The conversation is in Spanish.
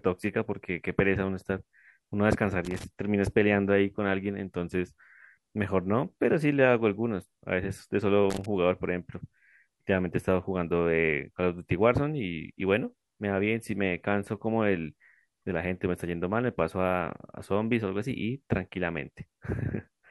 hipertóxica porque qué pereza uno estar, uno a descansar y es- terminas peleando ahí con alguien. Entonces, Mejor no, pero sí le hago algunos. A veces de solo un jugador, por ejemplo. Últimamente he estado jugando de Call of Duty Warzone y, y bueno, me va bien. Si me canso como el de la gente me está yendo mal, me paso a, a zombies o algo así y tranquilamente.